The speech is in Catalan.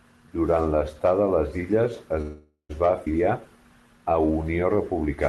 Durant l'estada a les illes es va afiliar a Unió Republicana.